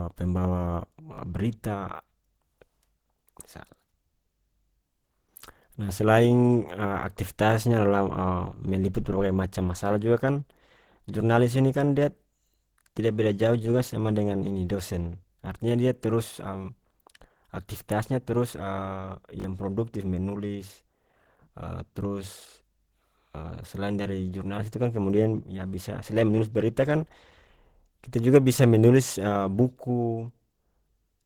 pembawa ma-berita salah nah selain aktifitasnya dalam meliput berbagai macam masalah juga kan jurnalis ini kan dia tidak beda jauh juga sama dengan ini dosen artinya dia turus aktifitasnya turus yang produktif menulis turus selain dari jurnalis itu kan kemudian yah bisa selain menulis berita kan kita juga bisa menulis buku.